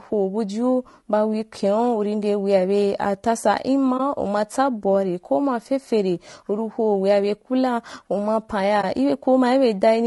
ho buju ba wikuwenù vin uri nde wea be atasa, imma umatsa boare, ko fefe re, uri hp wea be coola uma pan ya kama ibe danin